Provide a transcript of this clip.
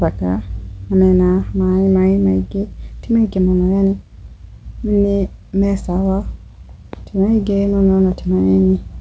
mathaka na mena maĩ maingĩ, ti maingĩ mũno yani, me sawa. Ti maingĩ mũno na ti manini,